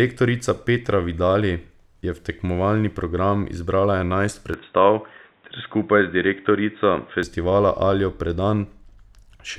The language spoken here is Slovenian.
Selektorica Petra Vidali je v tekmovalni program izbrala enajst predstav ter skupaj z direktorico festivala Aljo Predan še